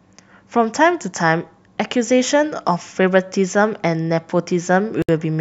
from time to time accusation of favouritism and nepotism will be